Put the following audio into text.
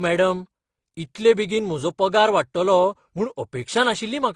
Madam! इतले बेगीन म्हजो पगार वाडटलो म्हूण अपेक्षा नाशिल्ली